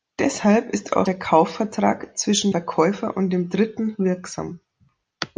Deshalb ist auch der Kaufvertrag zwischen Verkäufer und dem Dritten wirksam.